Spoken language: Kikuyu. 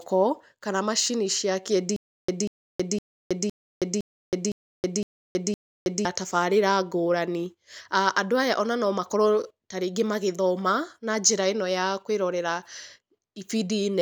moko kana macini cia kĩ tabarĩra ngũrani. Andũ aya ona nomakorwo tarĩngĩ magĩthoma na njĩra ĩno ya kwĩrorera ibindi